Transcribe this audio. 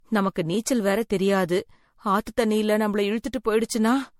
நமக்கு நீச்சல் வேற தெரியாது ஆத்து தண்ணியில நம்மள இழுத்துட்டு போயிடுச்சுன்னா.